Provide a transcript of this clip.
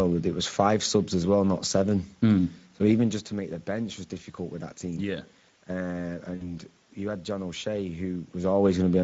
well it was five subs as well, not seven. Mm even just to make the bench was difficult with that team. Yeah. Uh, and you had John O'Shea, who was always going to be on